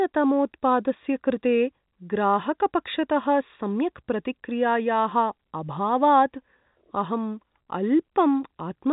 नवीनतमोत्पादस्य कृते ग्राहकपक्षतः सम्यक् प्रतिक्रियायाः अभावात् अहम् अल्पम्